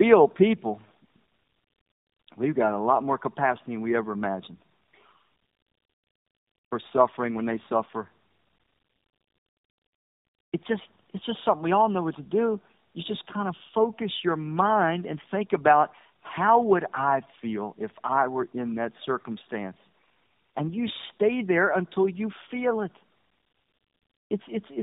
real people, we've got a lot more capacity than we ever imagined for suffering when they suffer. It's just, it's just something we all know what to do. You just kind of focus your mind and think about how would I feel if I were in that circumstance? And you stay there until you feel it. It's, it's,